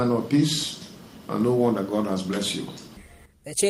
of peace and no wonder God has blessed you. The chief